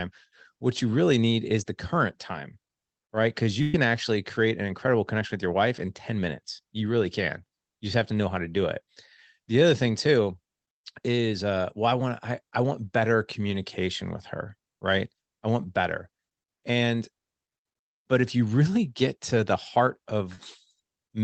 what you really need is the current time right? Because you can actually create an incredible connection with your wife in 10 minutes. You really can. You just have to know how to do it. The other thing too is uh well, I want I, I want better communication with her, right? I want better. And but if you really get to the heart of